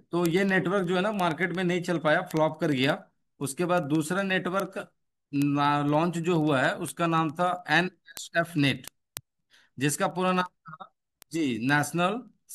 तो ये नेटवर्क जो है ना मार्केट में नहीं चल पाया फ्लॉप कर गया उसके बाद दूसरा नेटवर्क लॉन्च जो हुआ है उसका नाम था एन एस एफ नेट जिसका पूरा नाम था जी नेशनल